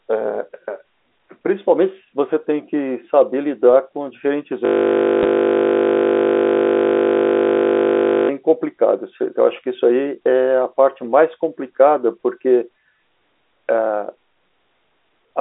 principalmente você tem que saber lidar com diferentes bem complicado. Eu acho que isso aí é a parte mais complicada, porque a